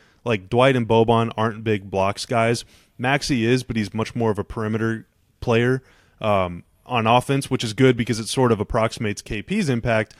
Like Dwight and Boban aren't big blocks guys. Maxi is, but he's much more of a perimeter player um, on offense, which is good because it sort of approximates KP's impact.